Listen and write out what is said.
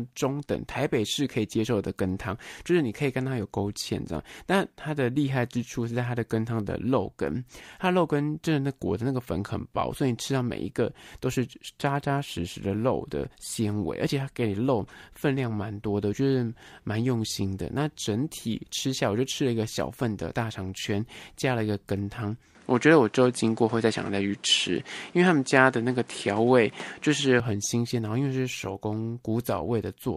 中等，台北市可以接受的羹汤，就是你可以跟它有勾芡，这样。但它的厉害之处是在它的羹汤的肉羹，它肉羹真的裹的那个粉很薄，所以你吃到每一个都是扎扎实实的肉的纤维，而且它。给你漏分量蛮多的，就是蛮用心的。那整体吃下，我就吃了一个小份的大肠圈，加了一个羹汤。我觉得我之后经过会再想再去吃，因为他们家的那个调味就是很新鲜，然后因为是手工古早味的做